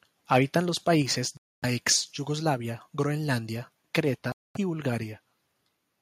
Habita en los países la ex Yugoslavia y Groenlandia, Creta y Bulgaria.